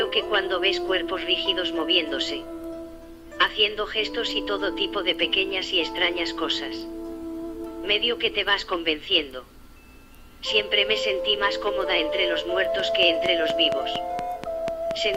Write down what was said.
que cuando ves cuerpos rígidos moviéndose, haciendo gestos y todo tipo de pequeñas y extrañas cosas, medio que te vas convenciendo. Siempre me sentí más cómoda entre los muertos que entre los vivos.